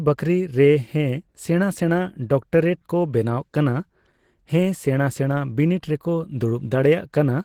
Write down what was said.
ᱵᱟᱠᱨᱤ ᱨᱮ ᱦᱮ ᱥᱮᱸᱲᱟ ᱥᱮᱸᱲᱟ ᱰᱚᱠᱴᱚᱨᱮᱴ ᱠᱚ ᱵᱮᱱᱟᱜ ᱠᱟᱱᱟ᱾ ᱦᱮᱸ ᱥᱮᱸᱲᱟ ᱥᱮᱸᱲᱟ ᱵᱤᱱᱤᱴ ᱨᱮᱠᱚ ᱫᱩᱲᱩᱵ ᱫᱟᱲᱮᱜ ᱠᱟᱱᱟ᱾